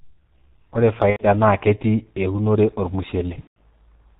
ore faida naa ketii eeunore ormushele